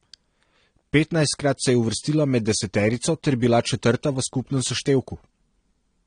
Petnajstkrat se je uvrstila med deseterico ter bila četrta v skupnem seštevku.